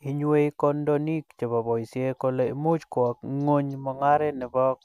Inywei ki ndonik che bo boisie kole moch kowok ng'ony mong'aree ne bo